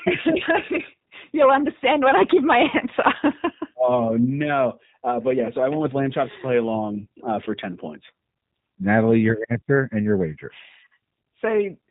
You'll understand when I give my answer. oh no! Uh, but yeah, so I went with lamb chops play along uh, for ten points. Natalie, your answer and your wager. So